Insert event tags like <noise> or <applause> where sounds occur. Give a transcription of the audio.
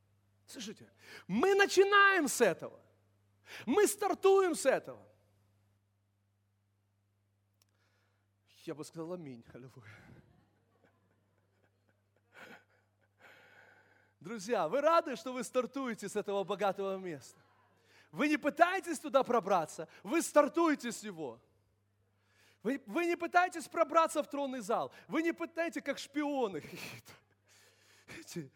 Слышите, мы начинаем с этого. Мы стартуем с этого. Я бы сказал аминь, <laughs> аллилуйя. Друзья, вы рады, что вы стартуете с этого богатого места? Вы не пытаетесь туда пробраться, вы стартуете с него. Вы, вы не пытаетесь пробраться в тронный зал, вы не пытаетесь, как шпионы <laughs> эти